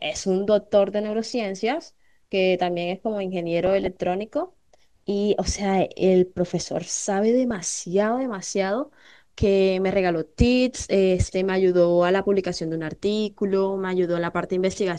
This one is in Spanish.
es un doctor de neurociencias, que también es como ingeniero electrónico, y, o sea, el profesor sabe demasiado, demasiado, que me regaló tips, este, me ayudó a la publicación de un artículo, me ayudó en la parte de investigación,